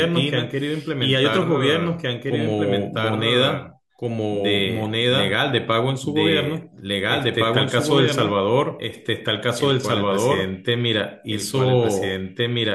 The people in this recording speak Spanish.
Argentina y hay otros gobiernos que han querido implementar como moneda de, legal de pago en su gobierno. Este, está el caso de El Salvador, el cual el presidente, mira,